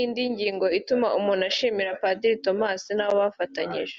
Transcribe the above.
indi ngingo ituma umuntu ashimira Padiri Thomas n’abo bafatanyije